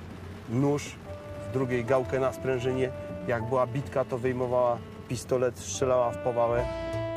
nóż, w drugiej gałkę na sprężynie. Jak była bitka, to wyjmowała pistolet, strzelała w powałę.